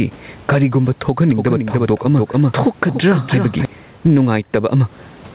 ꯀꯔꯤꯒꯨꯝꯕ ꯊꯣꯛꯍꯟꯅꯤꯡꯗꯕ ꯊꯧꯗꯣꯛ ꯑꯃ ꯊꯣꯛꯀꯗ꯭ꯔꯥ ꯍꯥꯏꯕꯒꯤ ꯅꯨꯡꯉꯥꯏꯇꯕ ꯑꯃ